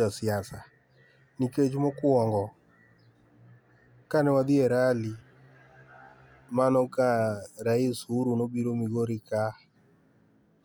josiasa nikech mokuongo kane wadhi e rally mano ka rais Uhuru nobiro Migori ka,